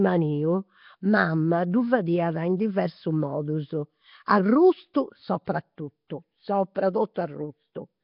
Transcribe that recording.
maniu mama ddu fadiat in diversus modus, arrustu sopratuttu, sopratotu arrustu.